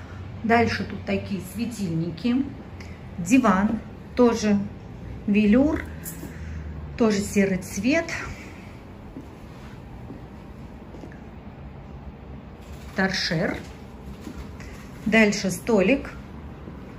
Дальше тут такие светильники. Диван тоже велюр, тоже серый цвет. Торшер. Дальше столик.